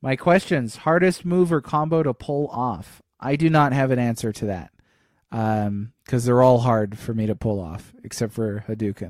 my questions: hardest move or combo to pull off? I do not have an answer to that because um, they're all hard for me to pull off, except for Hadouken.